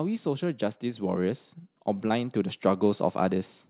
we social justice warriors or blind to the struggles of others